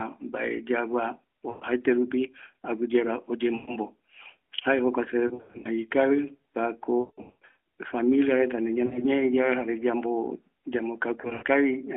yagua oajaete rupi, aguiyeara oye mombo, jae jokua seveguara mas ikavi, familiaretare ñanemiari yave, yambo calcula kavi,